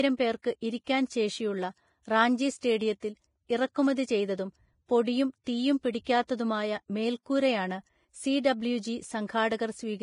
പേർക്ക് ഇരിക്കാൻ ശേഷിയുള്ള, റാഞ്ചി സ്റ്റേഡിയത്തിൽ, ഇറക്കുമതി ചെയ്തതും, പൊടിയും തീയും പിടിക്കാത്തതുമായ മേൽക്കൂരയാണ് സിഡബ്ള്യുജി സംഘാടകർ